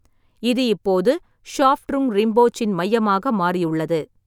இது இப்போது ஷாப்ட்ருங் ரிம்போச்சின் மையமாக மாறியுள்ளது.